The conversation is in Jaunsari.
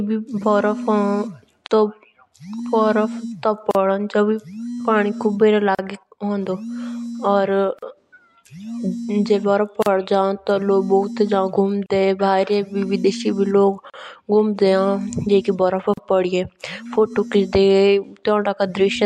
एभी बर्फ़ हुन तो बर्फ़ टीबी पेडों जेबी पानी खूबी रौन होंडो लगी जे बर्फ़ पीडी जौन घुंडे। या भैरे दी भी लोग घुंडे जाइके बारफ होन पोद्येन्दो त्योंदो का दिरिस्ये